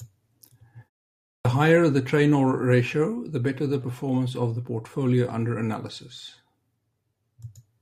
The higher the Treynor ratio, the better the performance of the portfolio under analysis.